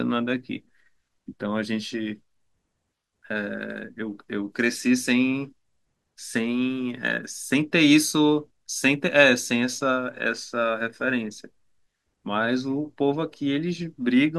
não é daqui. Então a gente, eh, eu, eu cresci sem sem, é, sem ter isso, sem ter, é, sem essa, essa referência. Mas o povo aqui, eles brigam